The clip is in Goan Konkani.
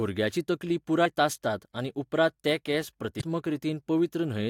भुरग्याची तकली पुराय तासतात आनी उपरांत ते केंस प्रतिकात्मक रितीन पवित्र न्हंयेक